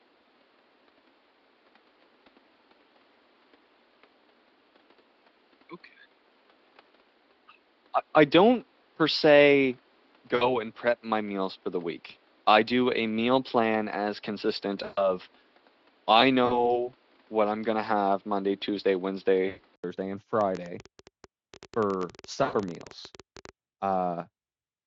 I, I don't per se go and prep my meals for the week. I do a meal plan as consistent of I know what I'm gonna have Monday, Tuesday, Wednesday, Thursday, and Friday for supper meals. Uh,